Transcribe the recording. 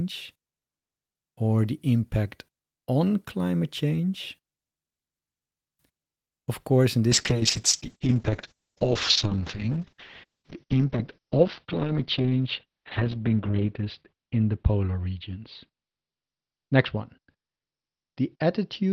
or the impact on climate change? Of course, in this case, it's the impact of something. The impact of climate change has been greatest in the polar regions. Next one. The attitude